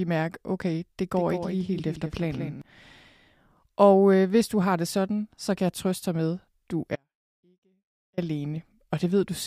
mærke, okay, det går ikke lige helt efter planen. Og øh, hvis du har det sådan, så kan jeg trøste dig med, du er alene. Og det ved du